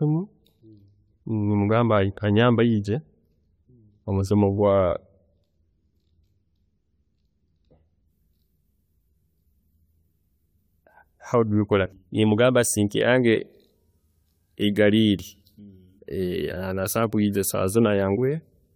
﻿Nimugamba anyambe ayije, omudumu gwa, how do we call ahh, nimugamba esimu yange eyigaliire, asobola kwiija saaha zinu ayanguhe,